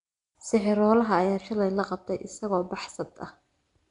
Sixiroolaha ayaa shalay la qabtay isagoo baxsad ah